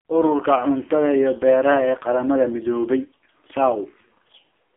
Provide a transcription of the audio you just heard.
Ururka Cuntada iyo Beeraha ee Qaramada Midoobay (FAO)